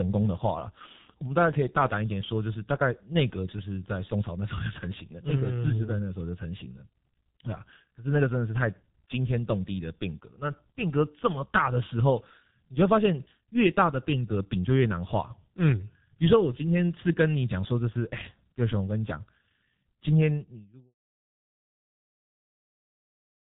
功的话了，我们大家可以大胆一点说，就是大概内阁就是在宋朝那时候就成型了，内阁制就在那个时候就成型了，对吧？可是那个真的是太惊天动地的变革，那变革这么大的时候。你就会发现，越大的变革，饼就越难画。嗯，比如说我今天是跟你讲说，就是，哎，比如说我跟你讲，今天你如果呃借我两两千块，